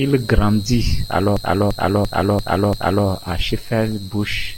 Il grandit alors à Shepherd's Bush,